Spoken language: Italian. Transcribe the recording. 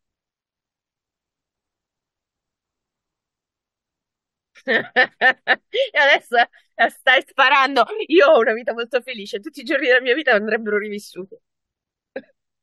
E adesso eh, stai sparando. Io ho una vita molto felice, tutti i giorni della mia vita andrebbero rivissuti.